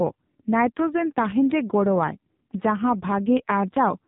ᱠᱚ ᱱᱟᱭᱴᱨᱚᱳᱡᱮᱱ ᱛᱟᱸᱦᱮᱱ ᱨᱮ ᱜᱚᱲᱚ ᱟᱭ, ᱡᱟᱸᱦᱟ ᱵᱷᱟᱜᱮ ᱟᱨᱡᱟᱣ